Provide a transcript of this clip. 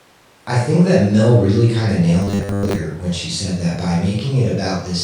I think that Mel really kind of nailed it earlier when she said that by making it about this